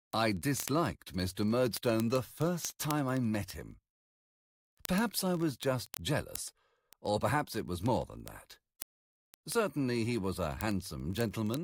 I disliked Mr. Murdstone the first time I met him. Perhaps I was just jealous, or perhaps it was more than that. Certainly he was a handsome gentleman,